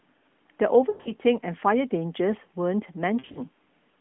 the overheating and fire dangers weren't mentioned